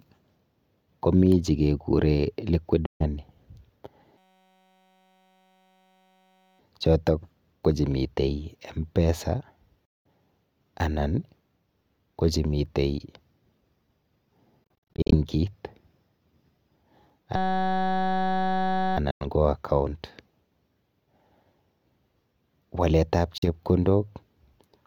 komi che keguren liquid money. Chotok ko chemitei mpesa anan ko chemitei benkit anan ko account. Waletab chepkondok